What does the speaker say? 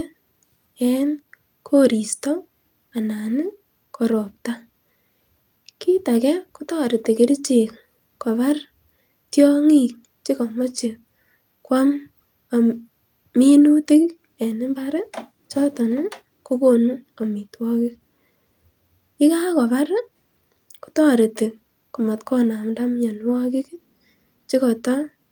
en korista anan ih ko robta . Tareti kerichek kobar tiang'ik chakamache koam minutik en imbar ih , anan kokonu amituakik. Yekakobar kotareti komat konamnda mianogig chekato